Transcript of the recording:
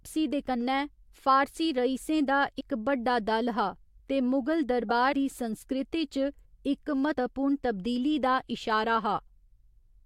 बापसी दे कन्नै फारसी रइसें दा इक बड्डा दल हा ते मुगल दरबार दी संस्कृति च इक म्हत्तवपूर्ण तब्दीली दा इशारा हा।